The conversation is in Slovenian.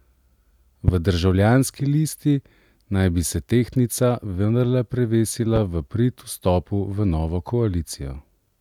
V Državljanski listi naj bi se tehtnica vendarle prevesila v prid vstopu v novo koalicijo.